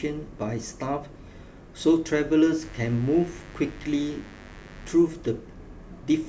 by staff so travellers can move quickly through the